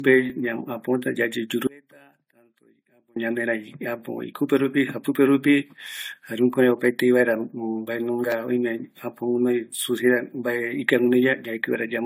pe yayoe, ñaneraï, ikuperupi, japɨpe rupi, jukurai oime yave ikɨa yaeɨi vaera yamombo